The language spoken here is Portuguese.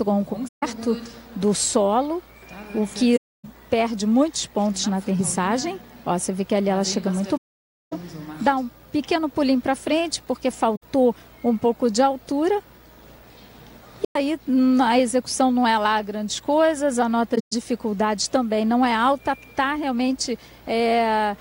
tronco perto do solo, o que perde muitos pontos na aterrissagem. Ó, você vê que ali ela chega muito dá um pequeno pulinho para frente porque faltou um pouco de altura e aí a execução não é lá grandes coisas, a nota de dificuldade também não é alta, está realmente é,